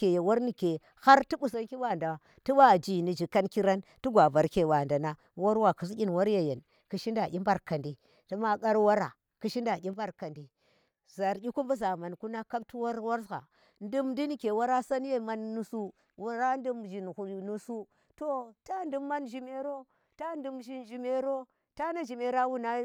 kab tu wor wurna. Dum di nike wora san ye man nusu wora dum zhin hur nusu to ta ndun man zhitmero to ndum zhin zhimero tana zhmera wuna